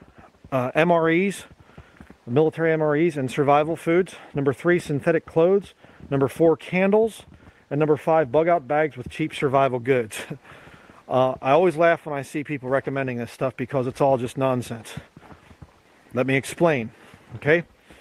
uh, MREs, military MREs and survival foods. Number three, synthetic clothes. Number four, candles. And number five, bug out bags with cheap survival goods. Uh, I always laugh when I see people recommending this stuff because it's all just nonsense. Let me explain, okay?